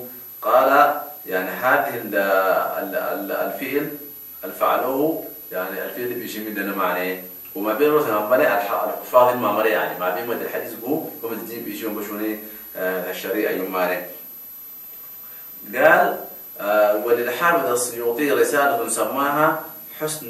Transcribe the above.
قال يعني هذه الفعل الفعلوه يعني الفيل اللي من مننا معناه وما بين مثلا بلا الحفاظ المامرة يعني ما بين مد الحديث بو وما الدين بيجي وبشوني آه الشريعة يماري أيوة قال آه، وللحامد وللحافظ السيوطي رسالة سماها حسن